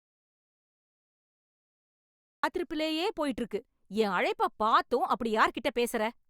எவ்ளோ காத்திருப்புலயே போய்ட்டு இருக்கு. என் அழைப்ப பாத்தும் அப்படி யார்கிட்டப் பேசுற?